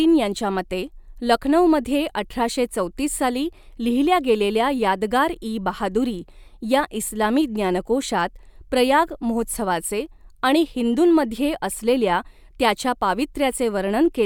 यांच्या मते, लखनौमध्ये अठराशे चौतीस साली लिहिल्या गेलेल्या यादगार इ बहादुरी या इस्लामी ज्ञानकोशात, प्रयाग महोत्सवाचे आणि हिंदूंमध्ये असलेल्या त्याच्या पावित्र्याचे वर्णन केले